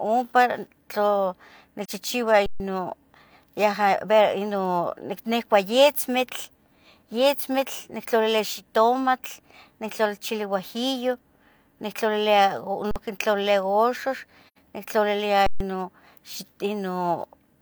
Ompa nichchichiua yaja itzmitl, nictlolilia xitomatl, nictlolilia chile huajillo, nictlolilia noyiuqui nictlolilia axoxo, nictlolilia inon